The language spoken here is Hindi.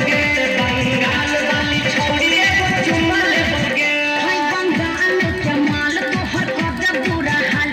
बंगाल वाली एगो चुमा ले बोगे हाय बंगाल के माल तो हर कद हाल